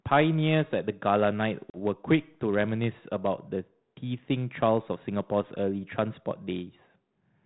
pioneers at the gala night were quick to reminisce about the teething trials of Singapore's early transport days